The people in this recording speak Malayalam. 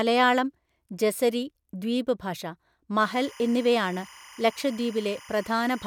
മലയാളം, ജെസെരി (ദ്വീപ് ഭാഷ), മഹൽ എന്നിവയാണ് ലക്ഷദ്വീപിലെ പ്രധാന